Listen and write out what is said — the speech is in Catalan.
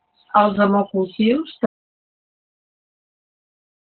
Els hemocultius